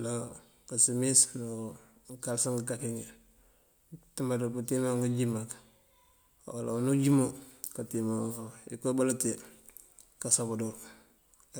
káasëmis, o ngëënkalsá ngëënkáakí ngi. Undëëmbaţ pëëntíim ngëënjín mak. Uwála unú njúmu kaatíimaŋ iko ilëteyi; káasábadoor